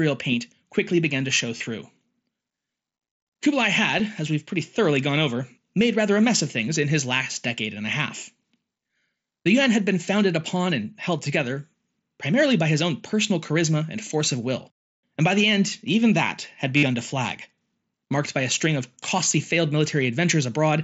paint quickly began to show through. Kublai had, as we've pretty thoroughly gone over, made rather a mess of things in his last decade and a half. The Yuan had been founded upon and held together primarily by his own personal charisma and force of will, and by the end, even that had begun to flag, marked by a string of costly failed military adventures abroad